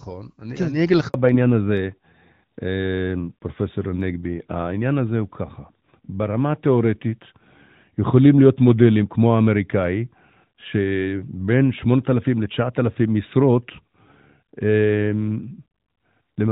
נכון. אני, כן. אני אגיד לך בעניין הזה, אה, פרופסור הנגבי, העניין הזה הוא ככה. ברמה התיאורטית יכולים להיות מודלים כמו האמריקאי, שבין 8,000 ל-9,000 משרות אמ,